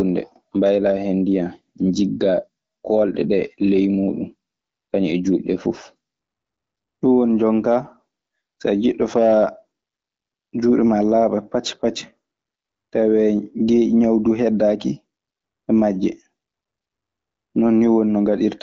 mbaylaa hen ndiyyam, njiggaa koolde ɗee ley muuɗum kañum e juuɗe ɗee fuf. Ɗun woni jonkaa, so a jiɗɗo faa juuɗe maa laaɓa pati pati, tawee geeƴi ñaw duu heddaaki e majje. Non nii woni no ngaɗirtaa